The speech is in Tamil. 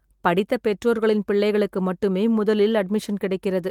படித்த பெற்றோர்களின் பிள்ளைகளுக்கு மட்டுமே முதலில் அட்மிஷன் கிடைக்கிறது.